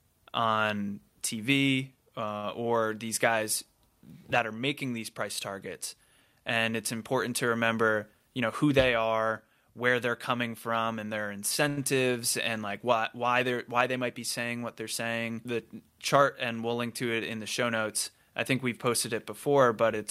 on TV uh, or these guys that are making these price targets, and it's important to remember you know who they are where they're coming from and their incentives and like why why they why they might be saying what they're saying. The chart and we'll link to it in the show notes. I think we've posted it before, but it's